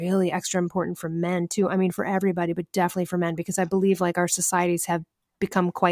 really extra important for men too. I mean, for everybody, but definitely for men because I believe believe like our societies have become quite